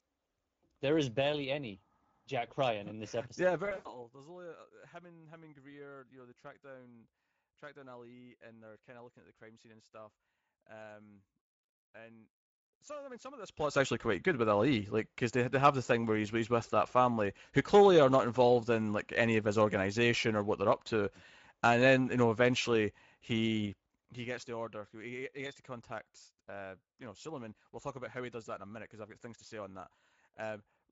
there is barely any Jack Ryan in this episode. Yeah, very little. There's only uh, him and him and Greer. You know, they track down track down Ali, and they're kind of looking at the crime scene and stuff. Um, and so I mean, some of this plot's actually quite good with Ali, like because they they have the thing where he's he's with that family who clearly are not involved in like any of his organization or what they're up to, and then you know eventually he he gets the order. He, gets to contact, uh, you know, Suleiman. We'll talk about how he does that in a minute because I've got things to say on that. Um,